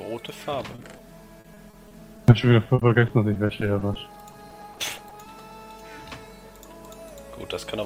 hab schon wieder voll vergessen, dass ich Wäsche hier wasch. Gut, das kann aber